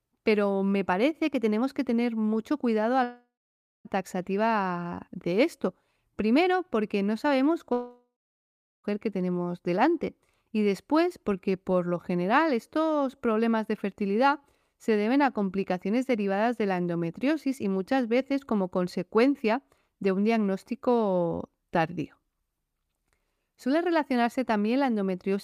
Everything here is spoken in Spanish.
pero me parece que tenemos que tener mucho cuidado al taxativa de esto. Primero, porque no sabemos cuál mujer que tenemos delante. Y después, porque por lo general estos problemas de fertilidad se deben a complicaciones derivadas de la endometriosis y muchas veces como consecuencia de un diagnóstico tardío. Suele relacionarse también la endometriosis